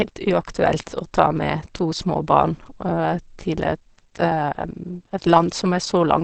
helt uaktuelt å ta med to små barn til et et land som er så langt